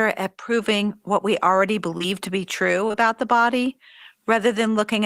at proving what we already believe to be true about the body rather than looking